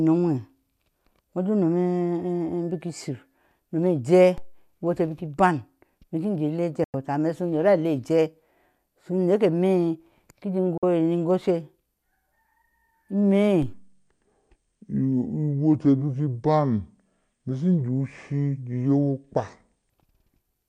unomwe woje unomwe in me bii in shir wuje unom ejee iwute bik ibaŋ ikin i ikee ahhuaa imme inshu uner a lea ajeee anake emee ki ji goi ni goishe ime i wute bik ibaŋ, kim jeé u shi in yew okpa